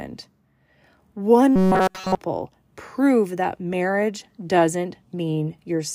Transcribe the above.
One more couple prove that marriage doesn't mean your